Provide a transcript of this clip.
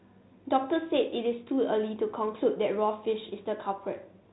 doctor said it is too early to conclude that raw fish is the culprit